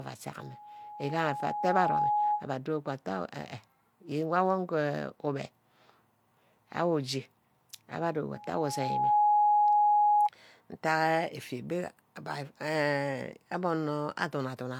asack